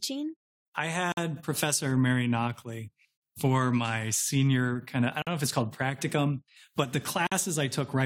teaching? I had Professor Mary Knockley for my senior kind of, I don't know if it's called practicum, but the classes I took right